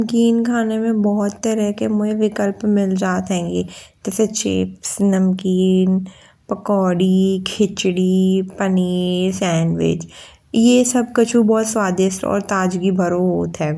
नमकीन खाने में बहुत तरह के मौये विकल्प मिल जात हेंगे। जैसे चिप्स नमकीन पकौड़ी खिचड़ी पनीर सैंडविच। ये सब कछु बहुत स्वादिष्ट और ताज़गी भरो होत हैगो।